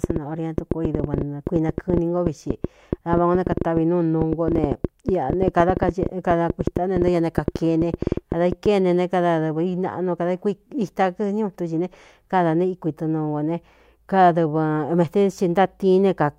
sana o rién tuko i dɨvɨ kuina kɨni ngó viꞌxi dava ō né kataꞌvi núu nuu ngó ne ꞌ ne kādá kada kuītá ne ntó ña né kāke ne kadā ikéne ne kadadɨvɨ inaꞌnu kada kita kɨni uitun cī ne kadā ne íkuitɨnuu ngō ne kádadɨvɨ meté thɨ ntátiin ne kāka